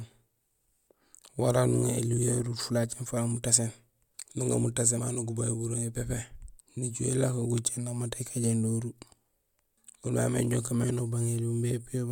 Wala nuŋa éliw yayu uruur fulacéén fara mutaséén nuŋa mutaséén mamu nugubéén yo buron yo pépé, néjuhé éléko gujééna baan mat ékajéén doru. Oli babé mé injo ukaan mé nubang éliw imbi épiyo